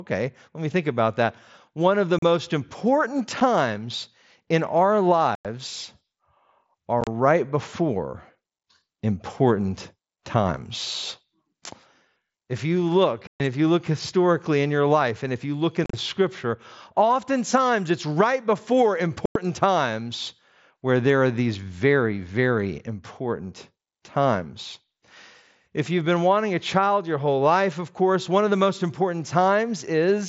okay, let me think about that. One of the most important times in our lives are right before important times. If you look, if you look historically in your life, and if you look in the scripture, oftentimes it's right before important times where there are these very, very important times. If you've been wanting a child your whole life, of course, one of the most important times is